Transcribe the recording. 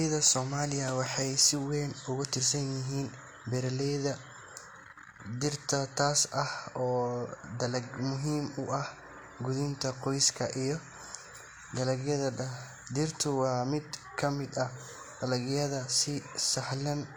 Soomaaliya waxay si weyn ugu tiirsan yihiin beeralayda digirta, taas oo ah dalag muhiim u ah quudinta qoysaska iyo dakhliga dhaqaalaha. Digirtu waa mid ka mid ah dalagyada si sahlan